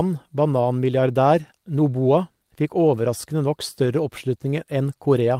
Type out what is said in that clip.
mann , bananmilliardær Noboa, fikk overraskende nok større oppslutning enn Correa.